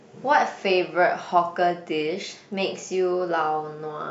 what favorite hawker dish makes you lao nua